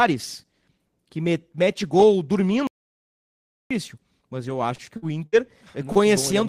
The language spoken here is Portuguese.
Soares que mete gol dormindo, difícil. Mas eu acho que o Inter, eh, é conhecendo